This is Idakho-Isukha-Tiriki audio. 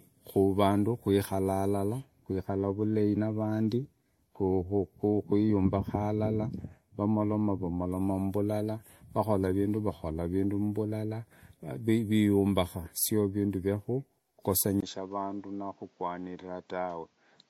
vandu kwikara alala kwikare vulai na vandi kwiyumbaka halala vamoloma halala, vakhola vindu vakhola mbulala, viumbaka sio vindu vya kugosanisha vandu na kugwanira tawe